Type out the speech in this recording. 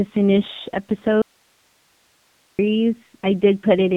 finish episodes series. I did put it